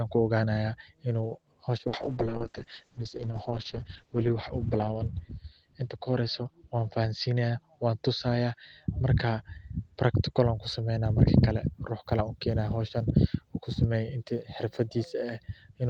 ayan ku oganaya in ee wax u bilawate mase wali u bilawani inta ka horeyso wan tusaya marka practical ayan ku sameynaya howshan inta xifradis ah